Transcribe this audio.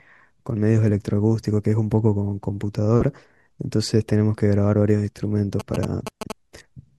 con medios electroacústicos, que es un poco con computadora. Entonces tenemos que grabar varios instrumentos para,